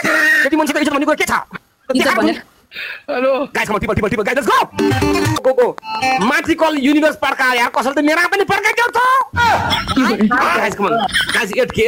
त्यति त इज्जत भन्ने के छ hello guys triple triple triple guys let's go go go माथि कल युनिभर्स पर्का यार कसल त मेरा पनि पर्का के त गाइस कम गाइस एटके